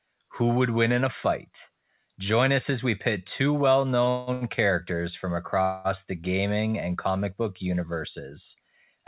Who would win in a fight? Join us as we pit two well known characters from across the gaming and comic book universes